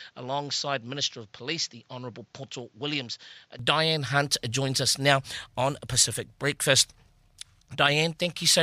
alongside Minister of Police, the Honourable Portal Williams. Uh, Diane Hunt joins us now on Pacific Breakfast. Diane, thank you so